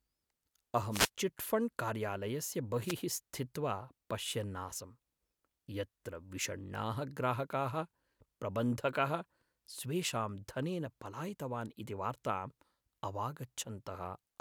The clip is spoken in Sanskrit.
अहं चिट्फण्ड्कार्यालयस्य बहिः स्थित्वा पश्यन्नासं, यत्र विषण्णाः ग्राहकाः प्रबन्धकः स्वेषां धनेन पलायितवान् इति वार्ताम् अवागच्छन्तः